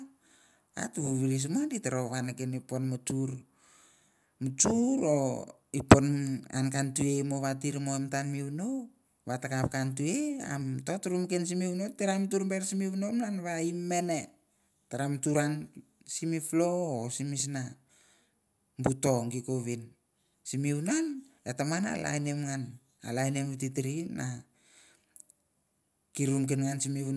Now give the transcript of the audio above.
ate whis mon tan mewunoh wata kap me chiver amtots rumken simwunoh tara churan sim floor or sim misna buton gukuvin simi wanan en taman en lainim ngan eh three three n kirumken an sim